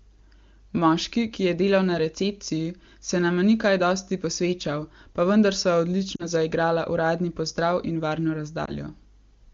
Moški, ki je delal na recepciji, se nama ni kaj dosti posvečal, pa vendar sva odlično zaigrala uradni pozdrav in varno razdaljo.